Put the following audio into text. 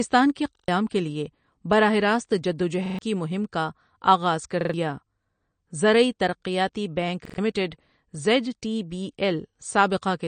پاکستان کے قیام کے لیے براہ راست جدوجہد کی مہم کا آغاز کر دیا زرعی ترقیاتی bank limited Z T B L سابقہ کے